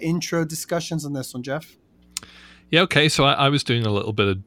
intro discussions on this one, Geoff. Yeah, okay. So I, I was doing a little bit of